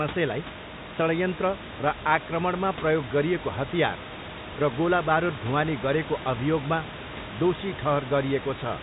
फणसेलाई षड्यन्त्र र आक्रमणमा प्रयोग गरिएको हतियार र गोलाबारुद ढुवानी गरेको अभियोगमा दोषी ठहर गरिएको छ।